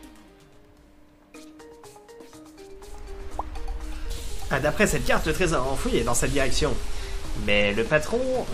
Ah, d'après cette carte, le trésor enfoui est dans cette direction. Mais le patron veut